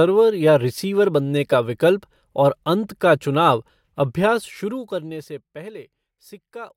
server या receiver बनने का विकल्प और अंत का चुनाव अभ्यास शुरू करने से पहले सिक्का